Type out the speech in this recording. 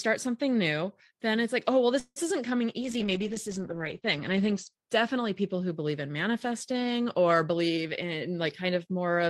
start something new. Then it's like, oh, well, this isn't coming easy. Maybe this isn't the right thing. And I think definitely people who believe in manifesting or believe in like kind of more